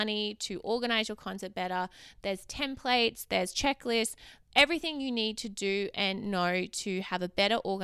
money, to organize your content better. There's templates, there's checklists, everything you need to do and know to have a better